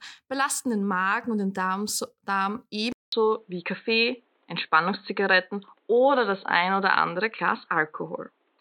belasten den Magen und den Darm, Darm ebenso wie Kaffee, Entspannungszigaretten oder das ein oder andere Glas Alkohol.